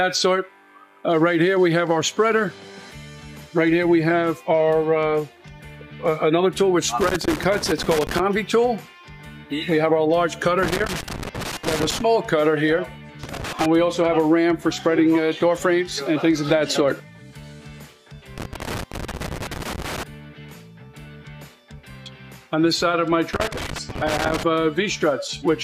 that sort. Uh, right here we have our spreader. Right here we have our uh, another tool which spreads and cuts. It's called a combi tool. We have our large cutter here. We have a small cutter here. And we also have a ramp for spreading uh, door frames and things of that sort. On this side of my truck, I have uh, V-struts, which